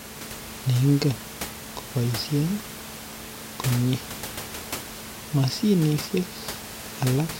ne ingen koboisien komie. Moshinisiek alak